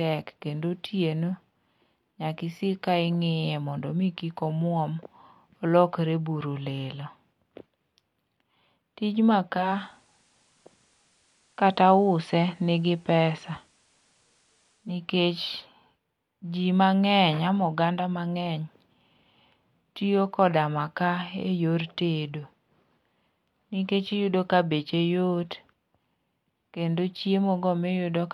matek kendo otieno, nyaka isik ka ing'iye mondo omi kik omuom, olokre buru lilo. Tich maka kata use nigi pesa nikech ji mang'eny ama oganda mang'eny tiyo koda maka e yor tedo nikech iyudo ka beche yot kendo chiemogo miyudo